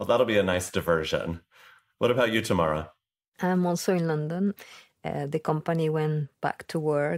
that'll be a nice diversion. What about you, Tamara? I'm also in London. Uh, the company went back to work